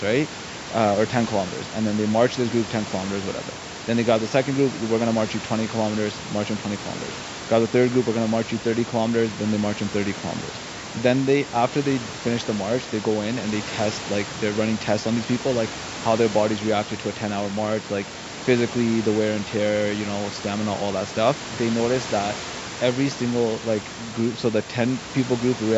right uh, or 10 kilometers and then they march this group 10 kilometers whatever then they grab the second group we're going to march you 20 kilometers march them 20 kilometers grab the third group we're going to march you 30 kilometers then they march them 30 kilometers then they after they finish the march they go in and they test like they're running tests on these people like how their bodies reacted to a 10 hour march like physically the wear and tear you know stamina all that stuff they notice that every single like group so the 10 people group